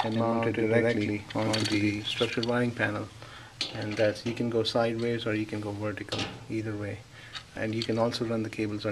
and mount it directly onto the structured wiring panel and that's you can go sideways or you can go vertical either way and you can also run the cables